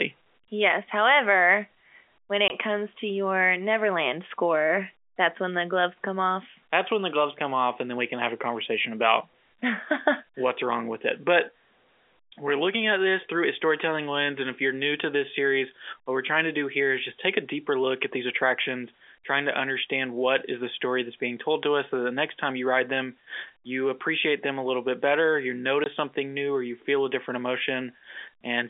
Yes. However, when it comes to your Neverland score, that's when the gloves come off. That's when the gloves come off, and then we can have a conversation about what's wrong with it. But we're looking at this through a storytelling lens. And if you're new to this series, what we're trying to do here is just take a deeper look at these attractions, trying to understand what is the story that's being told to us so that the next time you ride them, you appreciate them a little bit better, you notice something new, or you feel a different emotion. And